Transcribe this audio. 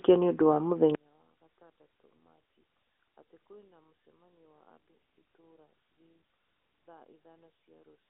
nĩ ũndũ wa mũthenya wa gatandatũ machi atĩ kũrĩ na mũcemanio wa andũ a itũũra rĩu thaa ithano cia